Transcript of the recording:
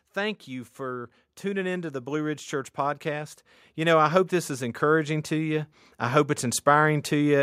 thank you for tuning in to the Blue Ridge Church podcast. You know, I hope this is encouraging to you. I hope it's inspiring to you.